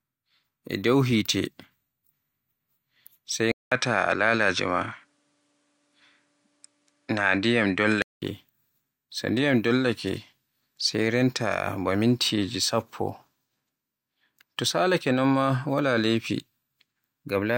e dow hite, sey ngàta laalaje maa. Naa ndiyam dollaake sai renta ba mintiji sappo, to salaake non ma wala leydi, ngam